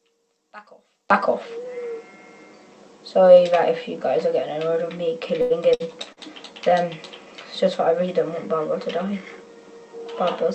back off, back off. Sorry that if you guys are getting annoyed with me killing him, um, then it's just that I really don't want Baba to die. Baba's